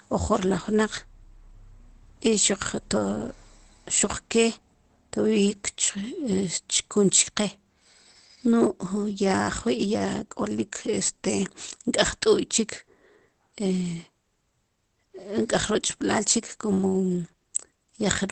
ojor laj wnaq i xuq xuq ke todabiiy kchun chqe nu'j ya ajwi' ya k'olik este nk'ej t'u'y chik nk'ej rochb'laal chik como ya